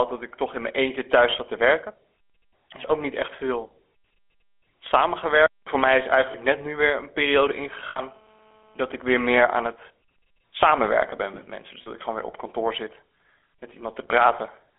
dat ik toch in mijn eentje thuis zat te werken. Is ook niet echt veel samengewerkt. voor mij is eigenlijk net nu weer een periode ingegaan dat ik weer meer aan het samenwerken ben met mensen. Dus dat ik gewoon weer op kantoor zit met iemand te praten.